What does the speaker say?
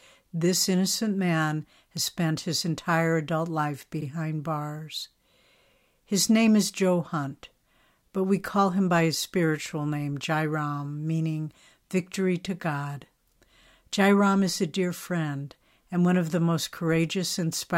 this innocent man has spent his entire adult life behind bars. His name is Joe Hunt but we call him by his spiritual name, Jairam, meaning victory to God. Jairam is a dear friend and one of the most courageous, inspiring